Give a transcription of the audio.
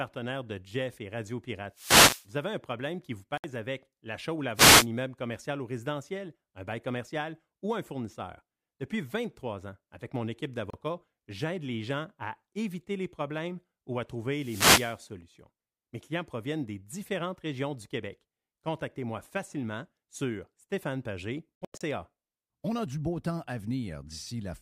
partenaire de Jeff et Radio Pirate. Vous avez un problème qui vous pèse avec l'achat ou la vente d'un immeuble commercial ou résidentiel, un bail commercial ou un fournisseur. Depuis 23 ans, avec mon équipe d'avocats, j'aide les gens à éviter les problèmes ou à trouver les meilleures solutions. Mes clients proviennent des différentes régions du Québec. Contactez-moi facilement sur stéphanepagé.ca. On a du beau temps à venir d'ici la